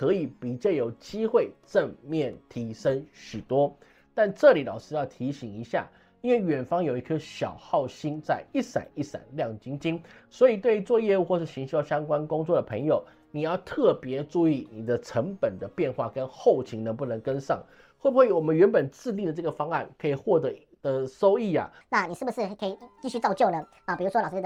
可以比较有机会正面提升许多，但这里老师要提醒一下，因为远方有一颗小号星在一闪一闪亮晶晶，所以对做业务或是行销相关工作的朋友，你要特别注意你的成本的变化跟后勤能不能跟上，会不会我们原本制定的这个方案可以获得的收益啊？那你是不是可以继续照旧呢？啊，比如说老师